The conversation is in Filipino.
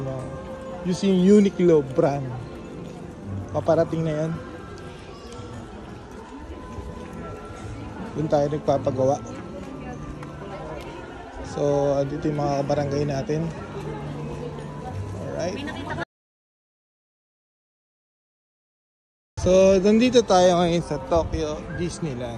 yung using Uniqlo brand. Paparating na yan. Doon tayo nagpapagawa. So, dito yung mga barangay natin. Alright. May nakita kami, So, nandito tayo ngayon sa Tokyo Disneyland